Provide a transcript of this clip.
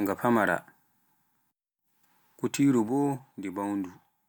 nga famaara, kutiruu boo ndu mawndu.